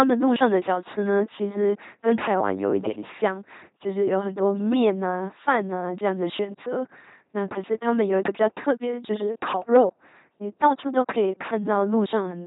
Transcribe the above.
们路上的小吃呢，其实跟台湾有一点像，就是有很多面啊、饭啊这样的选择。那可是他们有一个比较特别的，就是烤肉。你到处都可以看到路上很